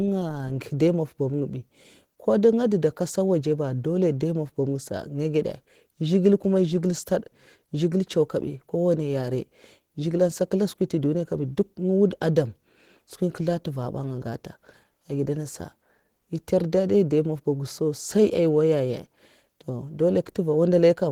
anga nda ngihya dèi' ng bi ko duda kasar' wajè ba dolè dèi mafa sa' nga gèdè a zhigilè kuma stad zhigilè kuma stad zhigilè cèw' kabi zhigilè sa nkèzla skwi ntui duniya kabi duk wudam skwi nkèzla ntuvèh ba an nga gata agi dè nasa èh tèr dadi dèi mafa sa kata ai wayè daman nku tèvèh waandaal sa ndarsa